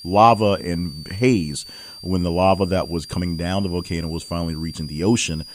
lava and haze when the lava that was coming down the volcano was finally reaching the ocean